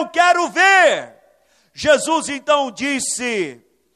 quero ver. Jesus então disse: